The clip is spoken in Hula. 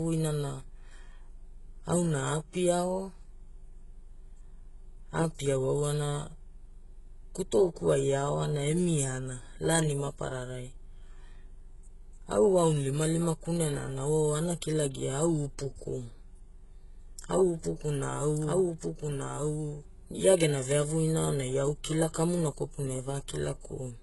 inana auna apiao, aapi auauana, kutoukuai aoana emia na laani mapararai. Au wa aulimalima kunena na oo ana kilagia au upuku, Au upukuna au ia gena veavu ina aonai kila kamuna kopuna eva kilakuo,